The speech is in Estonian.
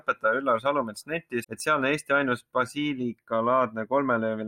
õpetaja Üllar Salumets nentis, et sealne Eesti ainus basiilikalaadne kolmelööviline